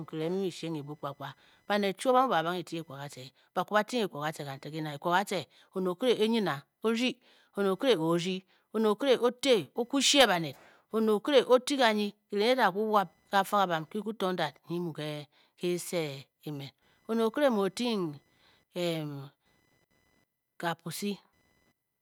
erenghe nyi bi mu mu sheng kpakpa banet chwoo ba mu ba a-banghe e ti ekwacatce ba kwu ba ti ekwa katce kantik. ke na ekwakatce oned okire enyin a o rdyi, oned okire o rdyi oned okire o te o kwu she baned, oned okire o ti ganyi erenghe e da kwu wap ke kafa kabam kitong dat nyi mu kese. onet okire mu o-ting kaa pusi,